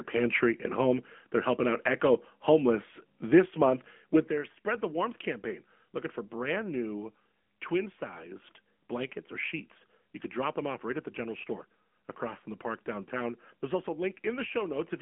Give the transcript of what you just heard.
pantry and home. They're helping out Echo Homeless this month with their Spread the Warmth campaign, looking for brand new twin-sized blankets or sheets. You could drop them off right at the General Store across in the park downtown. There's also a link in the show notes if